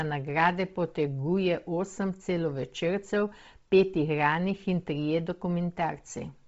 nagrade poteguje osem celovečercev, pet igranih in trije dokumentarci.